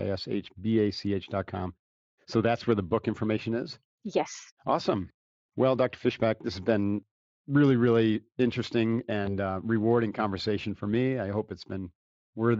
S H B A C H.com. So that's where the book information is? Yes. Awesome. Well, Dr. Fishbach, this has been really, really interesting and uh, rewarding conversation for me. I hope it's been worthy